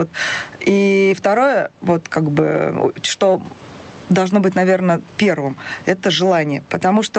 И второе, вот как бы, что должно быть, наверное, первым, это желание. Потому что